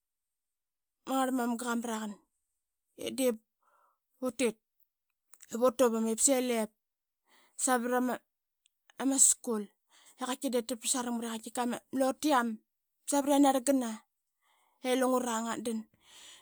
ngarmamga qamaraqan utit utuvam ip sai yi lep savarama ma school ip taptap saramngat i qatika ama lotuiam savarianarangana i lungra ngatdan.